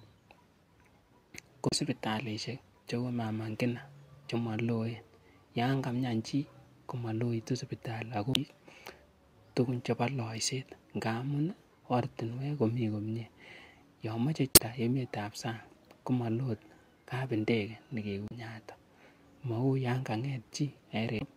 sipitalisiek cheu mama Ngina chemoloen yangamian chii komaloitu sipitali ako biik tukun chepo laiset ngamun ortinwek komii komie yon moche emotinywekab sang komoloo kap ndege nekekuren kenyatta mou yanga ng'et chi kong'eten resop